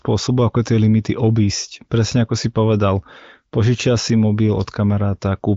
spôsobov, ako tie limity obísť. Presne ako si povedal, požičia si mobil od kamaráta, kúpi